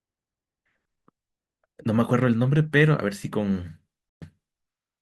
no me acuerdo el nombre, pero a ver si con,